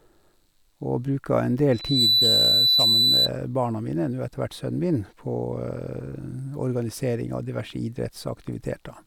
Og bruker en del tid sammen med barna mine, nå etter hvert sønnen min, på organisering av diverse idrettsaktiviteter.